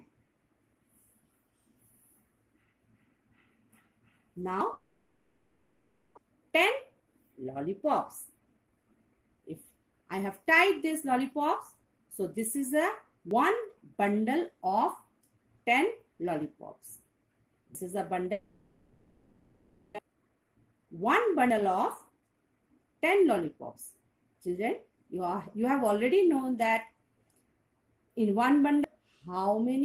Now 10 lollipops. If I have tied these lollipops, so this is a one bundle of 10 lollipops. This is a bundle one bundle of 10 lollipops. Children, you, are, you have already known that in one bundle, how many